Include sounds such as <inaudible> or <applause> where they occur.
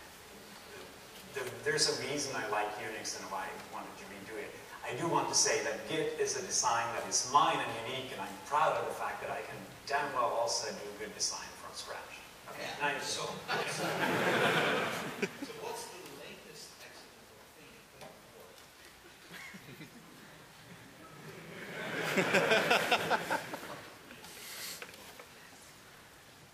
there's a reason I like Unix and why I wanted to redo it. I do want to say that Git is a design that is mine and unique, and I'm proud of the fact that I can damn well also do good design from scratch. Okay. Nice. So, so, <laughs> so what's the latest thing that